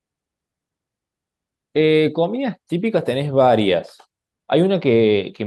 Eh, comidas típicas tenés varias. Hay una que, que